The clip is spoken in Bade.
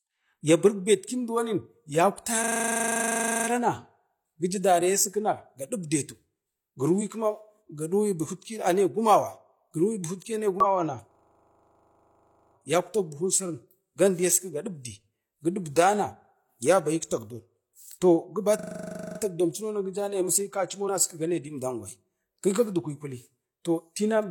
yabiriu. bekkim na yakotane na gamdi aski na gaɗibdatu, girwiyi buhuttibi ane gumawa yakwta buhun sirin na gani ga ɗibdi giɗibdama ya bayik takdon toh giba tak don chuno na ya mise kachimon na gamedi mdan gwai giva gidukwi kuli, toh tinan